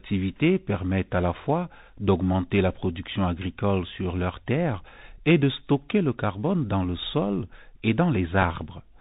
activités permettent à la fois d'augmenter la production agricole sur leurs terres et de stocker le carbone dans le sol et dans les arbres.